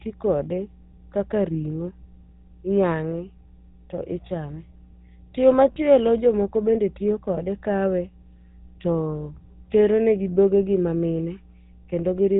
ti kode kaka ring'o, iyang'e to ichame. Chieng' machielo jomoko bende tiyo kode kawe, to tero negi dhoge gi ma mine. Kendo